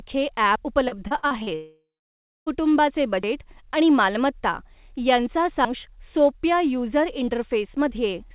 app उपलब्ध आहेत, कुटुंबाचे बजेट आणि मालमत्ता यांचा सारांश सोप्या युजर इंटरफेसमध्ये